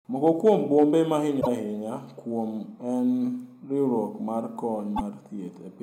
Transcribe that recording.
Moko kuom buombe mahinyore ahinya kuom en riuruok mar kony mar thieth epiny